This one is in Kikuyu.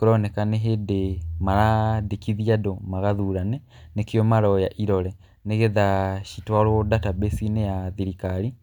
Nĩkũroneka nĩ hĩndĩ marandĩkitha andũ magathurane nĩkĩo maroya irore nĩgetha citwarwo database inĩ ya thirikari